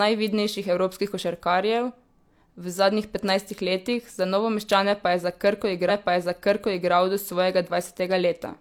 najvidnejših evropskih košarkarjev v zadnjih petnajstih letih, za Novomeščane pa je za Krko igral do svojega dvajsetega leta.